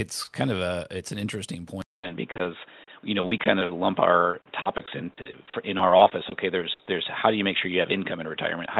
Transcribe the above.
it's kind of a it's an interesting point jen because you know we kind of lump our topics into in our office okay there's there's how do you make sure you have income in retirement how do you have an